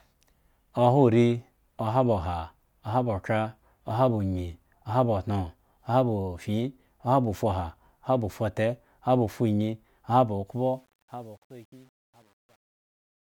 Oha uri, ohaba ohaa, oha ba othra, oha ba onyi, ohaba otno, oha ba offin, oha ba ufuha, oha ba ufute, oha ba ufunyi, oha ba okhpo, oha ba okhpo akyin, oha ba okhoaha.